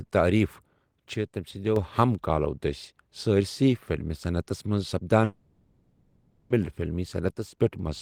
تعٲریف چھِ تمہِ سندہو ہم کالوٚ دٕسہِ سٲرِسٕیہ فِلمی صنعتس منز سپدان تامِل فِلمی صنعتس پیٹھ